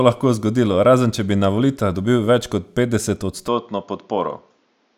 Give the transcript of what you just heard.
lahko zgodilo, razen če bi na volitvah dobil več kot petdesetodstotno podporo.